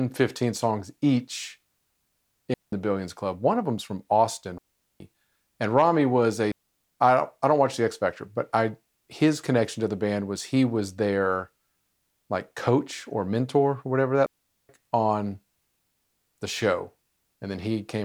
15 songs each the Billions Club. One of them's from Austin, And Rami was a, I don't, I don't watch the X Factor, but I, his connection to the band was he was their like coach or mentor or whatever that like on the show. And then he came